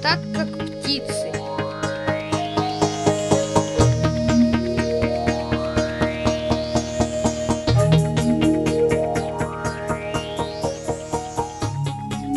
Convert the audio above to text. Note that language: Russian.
так, как птицы?